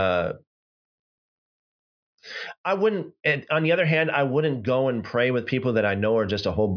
uh, I wouldn't. on the other hand, I wouldn't go and pray with people that I know are just a whole,